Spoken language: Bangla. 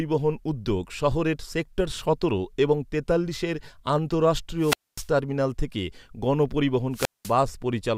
পরিবহণ উদ্যোগ শহরের সেক্টর সতেরো এবং তেতাল্লিশের আন্তঃরাষ্ট্রীয় টার্মিনাল থেকে গণপরিবহনকারী বাস পরিচালনা